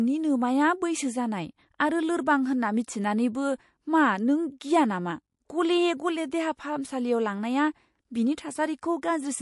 नोंनि नोमाया बैसो जानाय आरो लोरबां होन्ना मिथिनानैबो, मा नों गिया नामा गले गले देहा फाहामसालियाव लांनाया बिनि थासारिखौ गाज्रिसिन